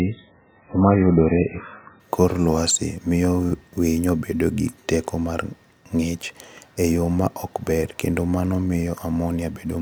ma yudore e kor lwasi miyo winyo bedo gi teko mar ng'ich e yo ma ok ber kendo mano miyo ammonia bedo